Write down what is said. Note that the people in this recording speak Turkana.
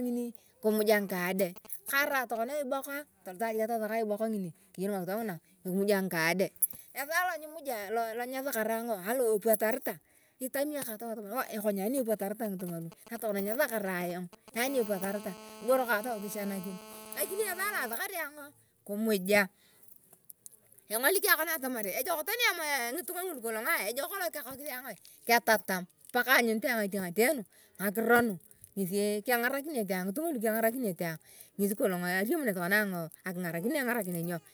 nginai kimuja ngikana de kerai tukona iboka atolor aguna atasaka ibuka ngini ekayano ngakito nguna kimuja ngi kadigade esaa to nyimuja to nyasakara ayong aliwae epriatarata etami etau atamar ekoe nyani ni epuatareta ngitunga lu natokona nyasakara ayung nyani ni epuatareta kigor kang etau kichanakin lakini esaa toa asakasia ayona kimujia angolik agong kona atamar ejok tani kolong tani emopee ngitunga ngulu ngesi kokokis ayona aa ketatam pekanyunit ayong ngakiro nu ngesi kangarakinet ayong ngesi tokona asiamunia ayong akingarakin na engarakinia